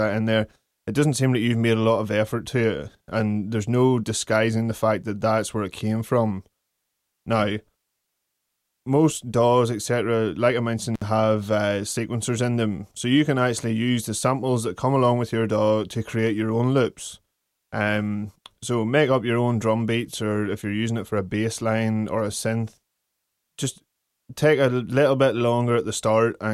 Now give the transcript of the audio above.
that in there it doesn't seem that you've made a lot of effort to it, and there's no disguising the fact that that's where it came from. Now, most DAWs, etc., like I mentioned, have uh, sequencers in them, so you can actually use the samples that come along with your DAW to create your own loops. Um, so make up your own drum beats, or if you're using it for a bass line or a synth, just take a little bit longer at the start and